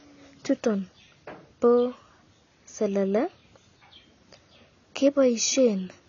chuton bo selele keboisyen